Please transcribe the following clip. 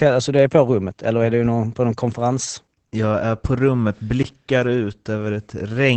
hotell, alltså det är på rummet, eller är du någon, på någon konferens? Jag är på rummet, blickar ut över ett